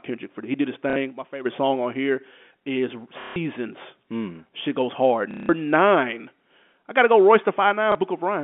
Kendrick for He did his thing. My favorite song on here is Seasons. Mm. Shit goes hard. nine. I gotta go Royce the Five Nine Book of Ryan.